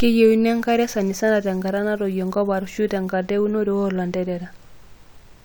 Keyieunoi enkare sanisana tenkata natoyio enkop arashu tenkata eunore oo lanterera.